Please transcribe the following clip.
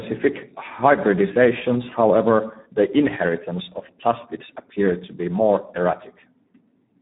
hybridisations, however, the inheritance of plastids appears to be more erratic.